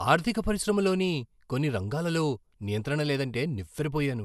ఆర్థిక పరిశ్రమలోని కొన్ని రంగాలలో నియంత్రణ లేదంటే నివ్వెరపోయాను.